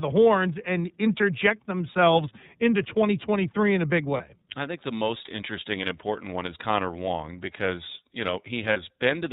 the horns and interject themselves into 2023 in a big way? I think the most interesting and important one is Connor Wong because, you know, he has been to the